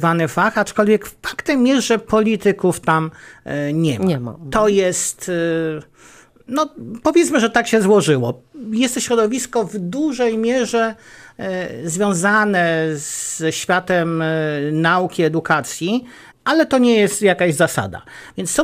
fach, aczkolwiek faktem jest, że polityków tam nie ma. Nie ma. To jest no powiedzmy, że tak się złożyło. Jest to środowisko w dużej mierze związane ze światem nauki, edukacji, ale to nie jest jakaś zasada. Więc są